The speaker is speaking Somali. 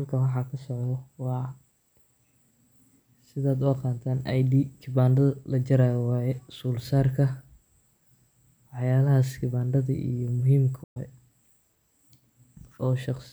halkan waxa kasocdo wa sidad u aqantan ID kibandhada lajarayo waye, sul saarka waxyalahas kibandhada iyo muhimka ah oo shaqsiyada